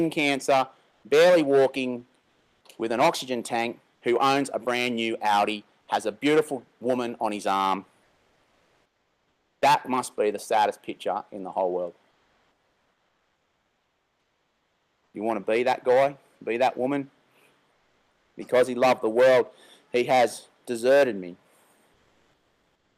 cancer, barely walking, with an oxygen tank, who owns a brand new Audi, has a beautiful woman on his arm. That must be the saddest picture in the whole world. You want to be that guy, be that woman? Because he loved the world, he has deserted me.